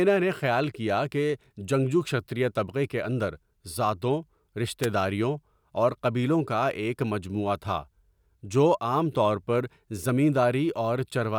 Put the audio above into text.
نے خیال کیا کہ جنگجو کشتریہ طبقے کے اندر ذاتوں، رشتہ داریوں، اور قبیلوں کا ایک مجموعہ تھا جو عام طور پر زمینداری اور چرواہی